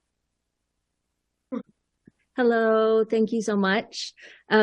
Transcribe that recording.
Hello, thank you so much. Uh,